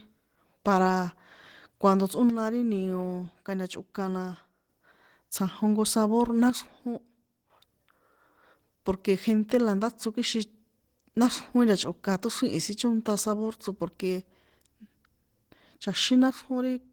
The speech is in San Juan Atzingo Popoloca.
para cuando tsꞌóna ri nio kantachꞌokan la tsjanjon nko sabor náxrjón porque gente landachro kixin náxrjón ntachꞌokan ṭóxríhi̱n sin chónṭa sabor chro porque chaxín ri